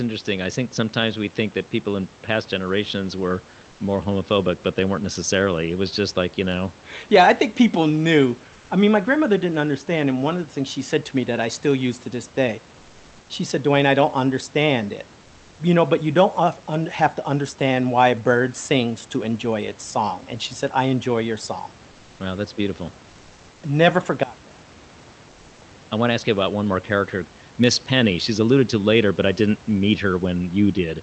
interesting. I think sometimes we think that people in past generations were more homophobic, but they weren't necessarily. It was just like, you know. Yeah, I think people knew. I mean, my grandmother didn't understand. And one of the things she said to me that I still use to this day, she said, Dwayne, I don't understand it you know, but you don't have to understand why a bird sings to enjoy its song. And she said, I enjoy your song. Wow, that's beautiful. Never forgot that. I want to ask you about one more character, Miss Penny. She's alluded to later, but I didn't meet her when you did.